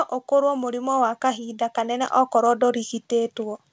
ukorwo mũrimũ wa kahinda kanene okorwo dũrigitĩtwo